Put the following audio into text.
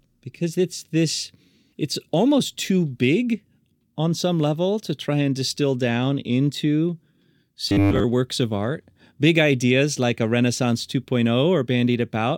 because it's this it's almost too big on some level to try and distill down into singular works of art. Big ideas like a Renaissance 2.0 are bandied about